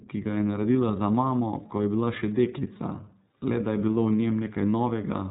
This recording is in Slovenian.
ki ga je naredila za mamo, ko je bila še deklica, le da je bilo v njem nekaj novega,